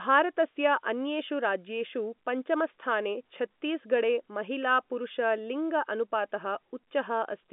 भारतस्य अन्येषु राज्येषु पञ्चमस्थाने छत्तीसगढे महिला पुरुष लिंग अनुपातः उच्चः अस्ति